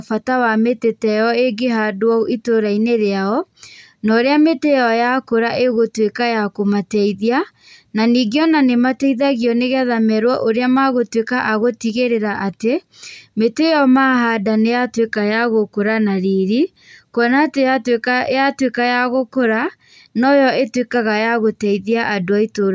bata wa mĩtĩ taĩyo, ĩngĩhandwo itũra-inĩ riao, no ũrĩa mĩtĩ ĩyo yakũra ĩgũtuĩka ya kũmateithia, na ningĩ ona nĩmateithagio nĩgetha merwo ũrĩa megũtuĩka agũtigĩrĩra atĩ mĩtĩ ĩyo mahanda nĩyatuĩka ya gũkũra na riri, kwona atĩ yatuĩka ya gũkũra, noyo ĩtuĩkaga ya gũteithia andũ a itũra